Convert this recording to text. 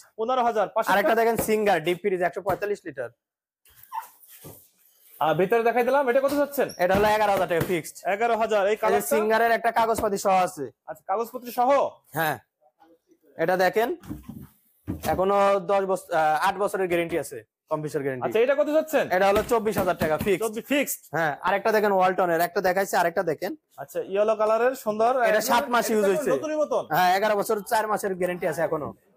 15000 পাশে আরেকটা দেখেন সিঙ্গার ডিপ ফ্রিজ 145 লিটার আর ভিতরে দেখাই দিলাম এটা কত যাচ্ছেন এটা হলো 11000 টাকা ফিক্সড 11000 এই কালার সিঙ্গারের একটা কাগজপত্র সহ আছে আচ্ছা কাগজপত্র সহ হ্যাঁ এটা দেখেন এখনো 10 বছর 8 বছরের গ্যারান্টি আছে কম্পিউটার গ্যারান্টি আচ্ছা এটা কত যাচ্ছেন এটা হলো 24000 টাকা ফিক্স 24 ফিক্সড হ্যাঁ আরেকটা দেখেন ওয়ালটনের একটা দেখাইছি আরেকটা দেখেন আচ্ছা ইয়েলো কালারের সুন্দর এটা 7 মাস ইউজ হইছে নতুনই মতন হ্যাঁ 11 বছর 4 মাসের গ্যারান্টি আছে এখনো